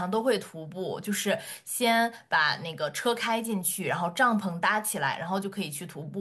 上都会徒步，就是先把那个车开进去，然后帐篷搭起来，然后就可以去徒步